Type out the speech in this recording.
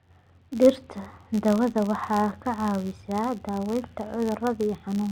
Dhirta daawada waxay ka caawiyaan daaweynta cudurada iyo xanuunka.